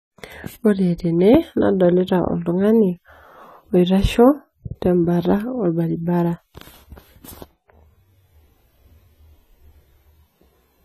wore tene nadolita oltungani oitasho tembata olbaribara